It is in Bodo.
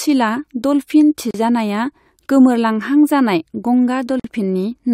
डल्फिन थिजानाया गोमोरलांहां जानाय गंगा डल्फिननि न'।